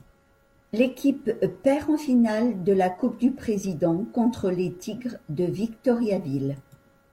L'équipe perd en finale de la Coupe du Président contre les Tigres de Victoriaville.